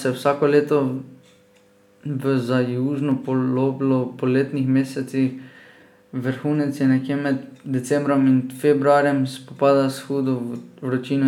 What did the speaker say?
se vsako leto v za južno poloblo poletnih mesecih, vrhunec je nekje med decembrom in februarjem, spopada s hudo vročino